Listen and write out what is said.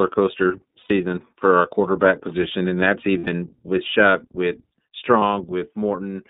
coaster season for our quarterback position, and that's even with Shough with Strong, with Morton,